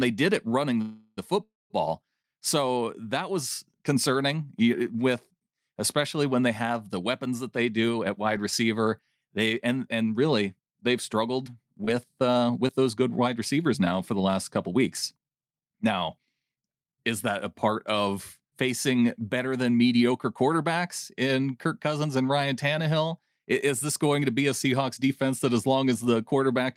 they did it running the football. So that was concerning with especially when they have the weapons that they do at wide receiver. They and and really they've struggled with uh, with those good wide receivers now for the last couple weeks. Now, is that a part of facing better than mediocre quarterbacks in Kirk Cousins and Ryan Tannehill? Is this going to be a Seahawks defense that, as long as the quarterback